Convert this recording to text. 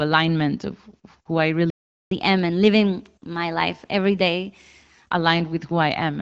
alignment of who i really am and living my life every day aligned with who i am